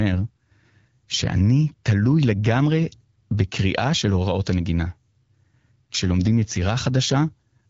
שאני תלוי לגמרי בקריאה של הוראות הנגינה. כשלומדים יצירה חדשה,